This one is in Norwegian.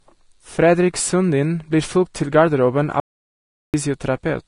Fredrik Sundin blir fulgt til garderoben fysioterapeut.